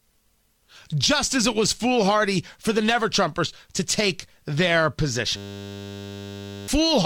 Just as it was foolhardy for the Never Trumpers to take their position. Foolhardy